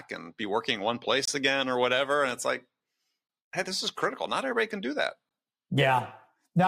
and be working one place again or whatever. And it's like, hey, this is critical. Not everybody can do that. Yeah. Now,